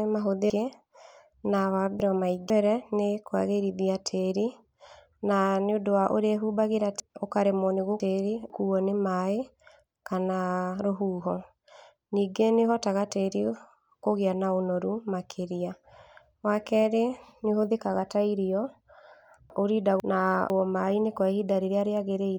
mahũthĩro maingi, na wambere nĩ kwagĩrithia tĩĩiri na nĩũndũ wa ũrĩa ĩhumbagĩra tĩĩri ũkaremwo nĩ gũkuwo nĩ maĩĩ kana rũhuho. Ningĩ nĩũhotaga tĩĩri kũgĩa na ũnoru makĩria. Wakerĩ nĩihũthĩkaga ta irio na ũrindagwo maĩĩ-inĩ kwa ihinda rĩrĩa rĩagĩrĩire